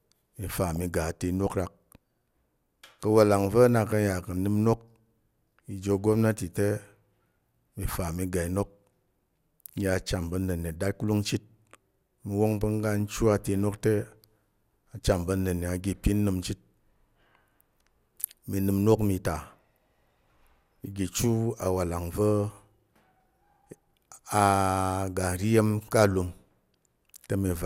mi fa mi ga ate inok rak. Ka̱ walang va̱ na ki yà ka̱ nnəm inok ijo ogomnati mi fa mi ga inok ya acham pa̱ nənne datkulung chit. Mi wong pa̱ ngga nchu tak inok te a cham pa̱ nənne aga ipin nəm chit. Mi nəm inok mi ta i chu awalang va̱ aga ri iya̱m ka alum te, mi